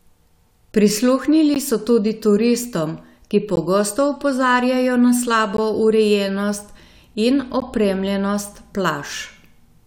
Prisluhnili so tudi turistom, ki pogosto opozarjajo na slabo urejenost in opremljenost plaž.